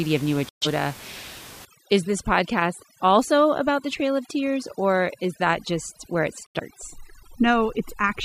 of New Echota. Is this podcast also about the Trail of Tears or is that just where it starts? No, it's actually